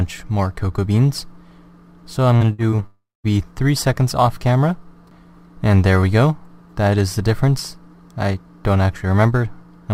bunch more cocoa beans. So I'm going to do maybe three seconds off camera. And there we go. That is the difference. I don't actually remember. I'm